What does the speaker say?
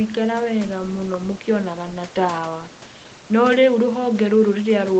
gũikara wega mũno mũkĩonaga na tawa. No rĩu rĩrĩa rũhonge rũrũ,